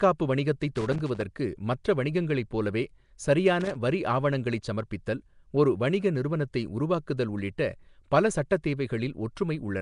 காப்பு வணிகத்தைத் தொடங்குவதற்கு மற்ற வணிகங்களைப் போலவே சரியான வரி ஆவணங்களைச் சமர்ப்பித்தல், ஒரு வணிக நிறுவனத்தை உருவாக்குதல் உள்ளிட்ட பல சட்டத் தேவைகளில் ஒற்றுமை உள்ளன.